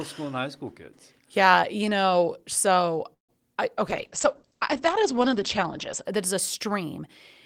school and high school kids? Yeah, you know, so I, okay, so I, that is one of the challenges. That is a stream,